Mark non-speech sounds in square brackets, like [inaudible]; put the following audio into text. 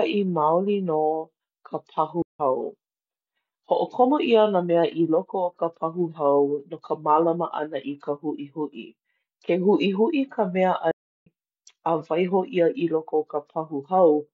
maoli nō [hesitation] ka pahu hau. Hoʻokomo ʻia nā mea i loko o ka pahu hau no ka mālama ʻana i ka huʻihuʻi. Ke huʻihuʻi ka meaʻai, a waiho ʻia i loko o ka pahu hau,